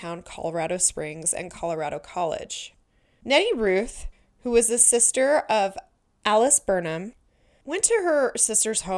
Colorado Springs and Colorado College. Nettie Ruth, who was the sister of Alice Burnham, went to her sister's home